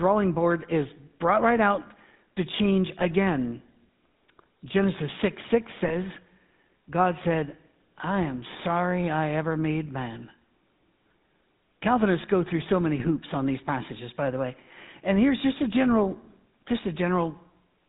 drawing board is brought right out to change again. Genesis 6 6 says, God said, I am sorry I ever made man. Calvinists go through so many hoops on these passages, by the way. And here's just a general, just a general